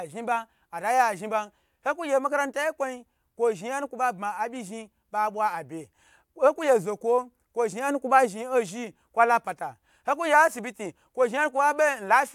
zhni ba ataye azhni ban hokugye makaranta ge kwoym kwe zhni yanu kwo ba bma byi zhni ba bwa abye hoka gye zokwa kwo zhni yamu kwo ba zhn ozhi kwa mwa pata, oku gye asibi kwo zhni yanu kwo babe n